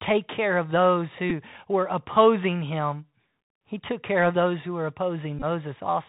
take care of those who were opposing him, he took care of those who were opposing Moses